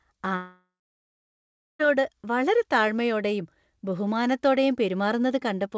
ആ മുതിർന്നവരോട് വളരെ താഴ്മയോടെയും ബഹുമാനത്തോടെയും പെരുമാറുന്നത് കണ്ടപ്പോൾ